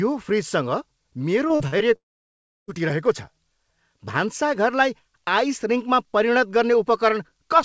यो फ्रिजसँग मेरो धैर्यको छुटिरहेको छ। भान्साघऱलाई आइस रिङ्कमा परिणत गर्ने उपकरण